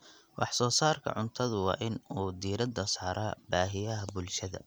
Wax-soo-saarka cuntadu waa in uu diiradda saaraa baahiyaha bulshada.